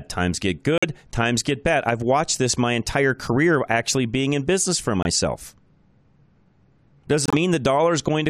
times get good, times get bad. I've watched this my entire career actually being in business for myself. Does mean the dollar is going to